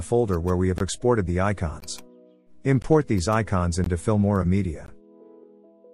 folder where we have exported the icons. Import these icons into Filmora Media.